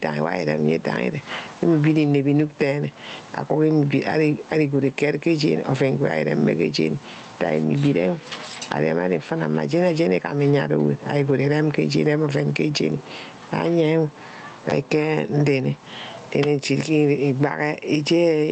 owo îdaghin írem enibit înem inuk den-nne, anor gud ari good inuck ke jeni, oven gud írê íreme ke jeni, irem ari nfuna mma jení-jení igam, aringood, ari good erem ke jeni, aye'ke ndene ifu igba ke igbene